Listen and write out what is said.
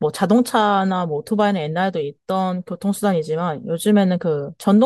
뭐 자동차나 뭐 오토바이는 옛날에도 있던 교통수단이지만 요즘에는 그 전동